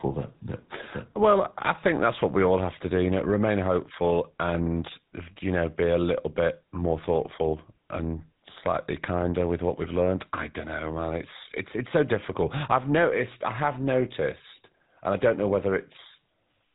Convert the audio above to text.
that, that, that, Well, I think that's what we all have to do, you know, remain hopeful and, you know, be a little bit more thoughtful and slightly kinder with what we've learned. I don't know, man. It's it's it's so difficult. I've noticed. I have noticed, and I don't know whether it's